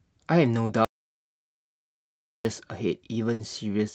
I have no doubt ahead even serious